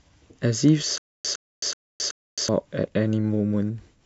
as if some out at any moment